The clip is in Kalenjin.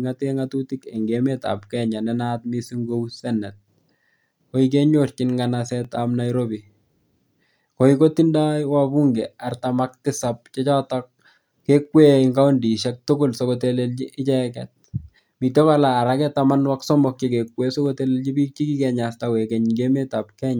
negingoteen ngatutik en emet ab kenya nenaat miising kouu senate ngoii kenyorchin komostaab nairobi, koii kotindoo wabunge araam ak tisab chechoton kekween kaonitshek tugul sigotelchi icheget, mitee kolaa alaguu tamanu ak somok sigotelechi biik chegigenyasta koegeny en emeet ab kenya